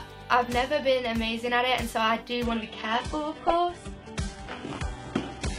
I've never been amazing at it, and so I do want to be careful, of course.